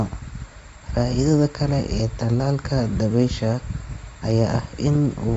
faidada kale ee talalka dawesha aya in